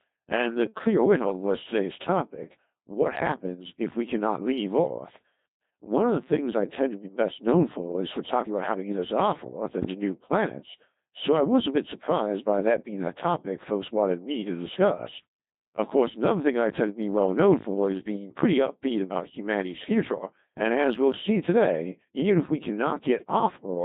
and the clear winner was today's topic what happens if we cannot leave Earth? One of the things I tend to be best known for is for talking about how to get us off Earth and to new planets, so I was a bit surprised by that being a topic folks wanted me to discuss. Of course, another thing I tend to be well known for is being pretty upbeat about humanity's future, and as we'll see today, even if we cannot get off Earth,